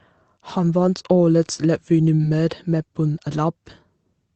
Han vant årets revynummer med "bon-ræp".